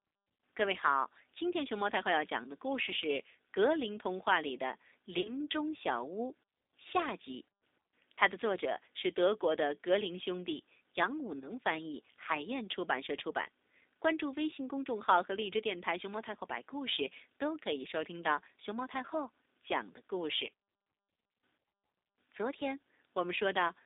各位好，今天熊猫太后要讲的故事是《格林童话》里的《林中小屋》下集。它的作者是德国的格林兄弟，杨武能翻译，海燕出版社出版。关注微信公众号和荔枝电台“熊猫太后”摆故事，都可以收听到熊猫太后讲的故事。昨天我们说到，